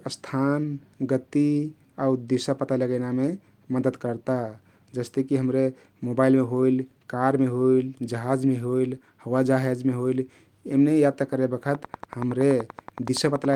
स्थान, गती आउ दिशा पता लगैनामे मदत कर्ता । जस्तेक कि हम्र मोबाईमे होइल, कारमे होइल, जहाजमे होइल, हवाई जहाजमे होइल यमने यात्रा करे बखत हम्रे दिशा पता लगाईक